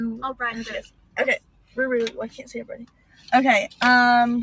Oh, Brian goes. Okay, we're really. Well, I can't see everybody. Okay. Um.